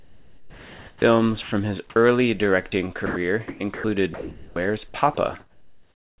Films from his early directing career included Where's Poppa?